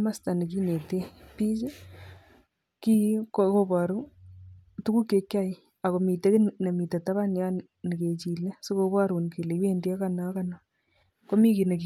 komosto nekineteen biik, kii koboru tuguuk che kiyoe akomi kiy nemi tabaanion nekechile sikoborun kole kibendi Ono ak Ono. Komi kiit